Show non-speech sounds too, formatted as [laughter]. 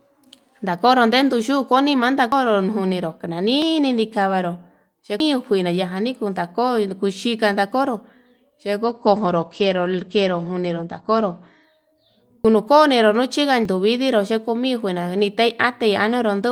[noise] ndakoni yendu yuu koni manda koro nunero kunamin ninikavaro xhikomi kuana nikuu nako kuxhika nakoro, yekokojoro kenro kenro nunito njanró kunikoniru nuchigan chikuminidu xhinuxhe, lanite atii yino nonró